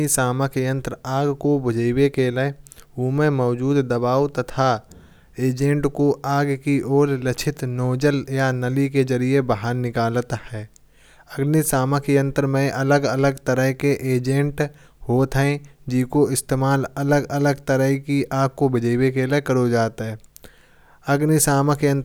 अग्निशामक यंत्र आग को बुझाने के लिए इनमें मौजूद दबाव तथा। एजेंट को आगे की ओर लक्षित नॉजल या नली के जरिए बाहर निकालता है। अग्निशामक यंत्र में अलग अलग तरह के एजेंट होते हैं। जिसका इस्तेमाल अलग अलग प्रकार की आग बुझाने के लिए होता है। अग्निशामक यंत्र